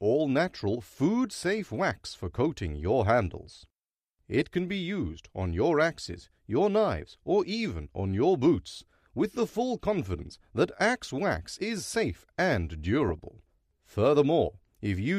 all natural food safe wax for coating your handles. It can be used on your axes, your knives, or even on your boots, with the full confidence that Axe Wax is safe and durable. Furthermore, if you